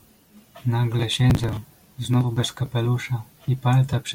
"Nagle siedzę znowu bez kapelusza i palta przy